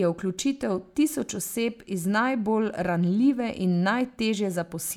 je vključitev tisoč oseb iz najbolj ranljive in najtežje zaposljive